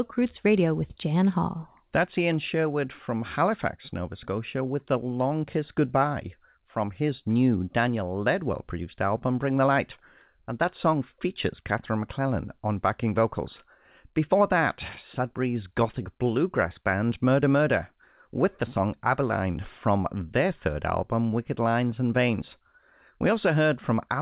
Roots Radio with Jan Hall. That's Ian Sherwood from Halifax, Nova Scotia, with the long kiss goodbye from his new Daniel Ledwell produced album, Bring the Light. And that song features Catherine MacLellan on backing vocals. Before that, Sudbury's gothic bluegrass band Murder Murder with the song Abilene from their third album, Wicked Lines and Veins. We also heard from